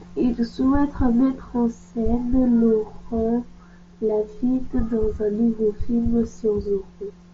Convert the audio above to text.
Il souhaite mettre en scène Laurent Lafitte dans un nouveau film sur Zorro.